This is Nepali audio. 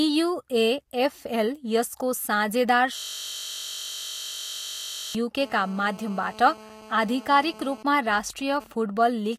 बियुएएफएल यसको साझेदार युकेका माध्यमबाट आधिकारिक रूपमा राष्ट्रिय फुटबल